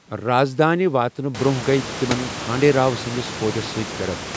راز دٲنہِ واتنہٕ بروٛنہیہ گیہ تِمن کھانڈے راؤ سندِس فوجس سۭتۍ جھڈپ ۔